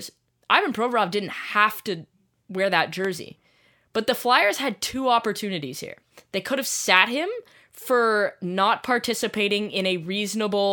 Ivan Provorov didn't have to wear that jersey. But the Flyers had two opportunities here. They could have sat him for not participating in a reasonable